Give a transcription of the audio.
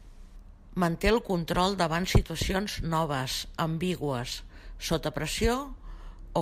Manté el control davant situacions noves, ambigües, sota pressió